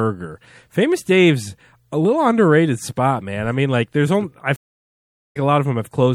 Burger. Famous Dave's a little underrated spot, man. I mean, like, there's only I a lot of them have closed.